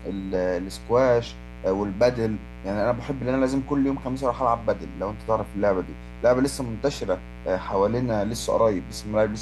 ال- الاسكواش آه، والبادل يعني انا بحب ان انا لازم كل يوم خميس اروح العب بادل لو انت تعرف اللعبة دي لعبة لسه منتشرة آه، حوالينا لسه قريب لسه الملاعب لسه